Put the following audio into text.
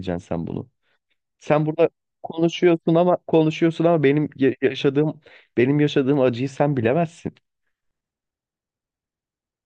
bileceksin sen bunu? Sen burada konuşuyorsun ama konuşuyorsun ama benim ya- yaşadığım benim yaşadığım acıyı sen bilemezsin.